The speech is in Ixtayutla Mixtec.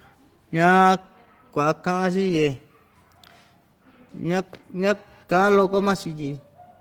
ñaa kuaꞌa kaꞌa‑chi tye ña na kaꞌan loko maa‑chi tye.